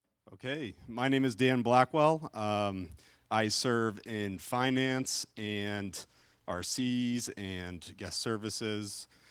Okay, my name is Dan Blackwell. Um, I serve in finance and RCs and guest services.